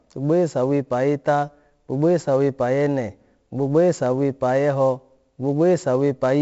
ogbogbo oye sawepa ayeta, ogbogbo oye sawepa ayene, ogbogbo oye sawepa ayeho, ogbogbo oye sawepa